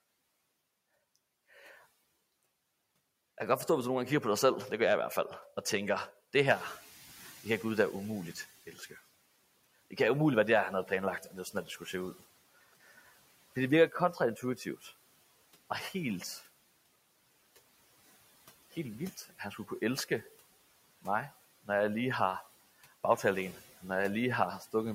kan godt forstå, hvis du nogen gange kigger på dig selv, det gør jeg i hvert fald, og tænker, det her, det kan Gud da umuligt elske. Det kan umuligt være det, han havde planlagt, at det var sådan, at det skulle se ud. For det virker kontraintuitivt og helt, helt vildt, at han skulle kunne elske mig, når jeg lige har bagtalt en, når jeg lige har stukket en